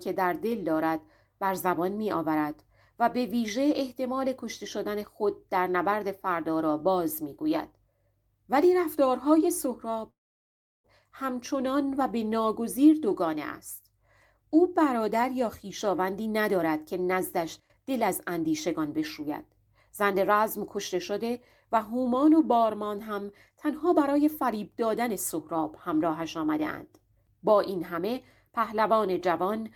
که در دل دارد بر زبان می آورد و به ویژه احتمال کشته شدن خود در نبرد فردا را باز می گوید. ولی رفتارهای سهراب همچنان و به ناگزیر دوگانه است. او برادر یا خیشاوندی ندارد که نزدش دل از اندیشگان بشوید. زند رزم کشته شده و هومان و بارمان هم تنها برای فریب دادن سهراب همراهش آمدند. با این همه پهلوان جوان